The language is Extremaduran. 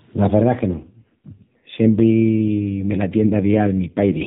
La verdá es que non. Siempri me la tien d’avial mi pairi